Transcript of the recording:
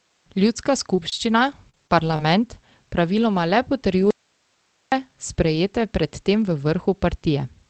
Ljudska skupščina, parlament, praviloma le potrjuje sprejete pred tem v vrhu partije.